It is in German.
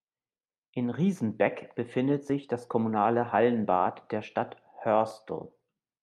In Riesenbeck befindet sich das kommunale Hallenbad der Stadt Hörstel.